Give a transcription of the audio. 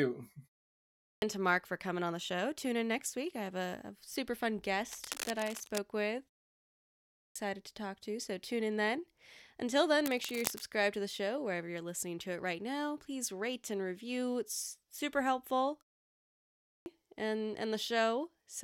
you. again to Mark for coming on the show. Tune in next week. I have a, a super fun guest that I spoke with. I excited to talk to, so tune in then. Until then, make sure you're subscribed to the show wherever you're listening to it right now. Please rate and review. It's super helpful for and and the show, so